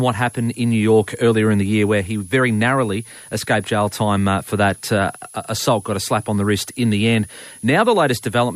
what happened in New York earlier in the year, where he very narrowly escaped jail time uh, for that uh, assault, got a slap on the wrist in the end. Now, the latest development